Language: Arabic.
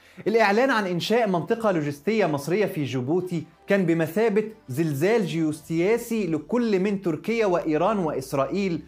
الإعلان عن إنشاء منطقة لوجستية مصرية في جيبوتي كان بمثابة زلزال جيوسياسي لكل من تركيا وإيران وإسرائيل